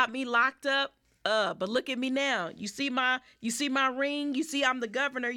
me locked up. Uh, but look at me now. You see my you see my ring, you see I'm the governor,